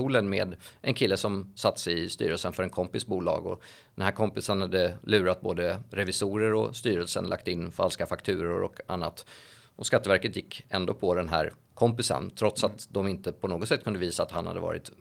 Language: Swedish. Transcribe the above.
med en kille som satt sig i styrelsen för en kompis bolag och den här kompisen hade lurat både revisorer och styrelsen, lagt in falska fakturor och annat. Och Skatteverket gick ändå på den här kompisen trots att de inte på något sätt kunde visa att han hade varit